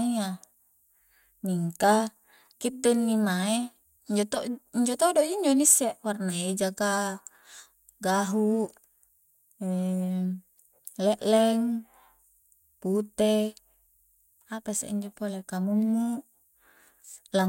waranyya, mingka kitte inni mae injo to-injo todo ji injo ni isse warna eja ka, gahu' le'leng, pute, apasse injo pole kamummu,